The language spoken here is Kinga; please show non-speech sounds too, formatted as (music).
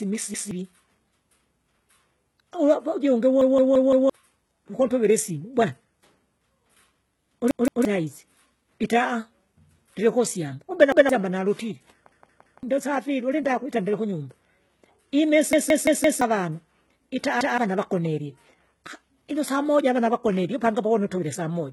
isimu isivi, uwe we ujungi uwona kaka, ukuntuvira isimu bwe, unindaku saizi, ita (hesitation) ndirikusyamba, kumbe nakusyamba nalutile, ulindaku nduisafiri ulindaku ita ndirikunyumba. Imesa imbwasi ndisove navana. Ita (hesitation) avana vakinelile, (hesitation) ino samoja avana vakonelie apangi pagone utule isamoja.